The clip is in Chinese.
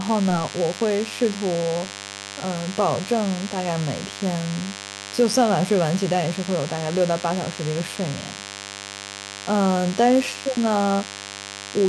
后呢，我会试图，嗯、保证大概每天，就算晚睡晚起，但也是会有大概六到八小时的一个睡眠。嗯，但是呢，我